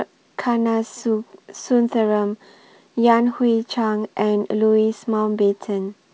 Kanagasuntheram Yan Hui Chang and Louis Mountbatten